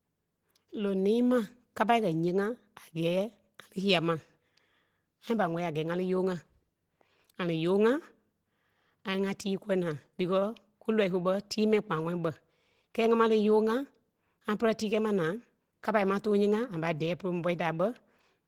lonii mai kapa a kɛ́ nyee ŋá a kɛ́ɛ ŋá lii sîa ma. ŋa pai wɛli a kɛ́ɛ ŋa li yɔɔŋa. ŋa li yɔɔŋa, ŋȧ li ŋá tíi kɔli naa. because ku lɔii su ɓɛi tîi m̀ɛni kpanaŋɔɔ ɓɛ́i. kɛ́ɛ ŋȧ máŋ li yɔɔŋa ŋá pɛlɛ tii kɛ́ ma naa kapa a ma too nyee ŋȧ, ŋa pai dìi pɔlu m̀ɓɔ taa kpe